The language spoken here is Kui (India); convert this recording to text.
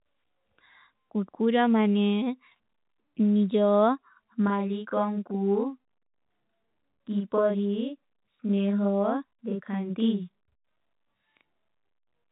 କୁର୍କୁରା ମନେ ନିଜା ମାଲିକୋଂ କୁ ଗୀପରୀ ସ୍ନେହୋ ଦେଖାନତୀ।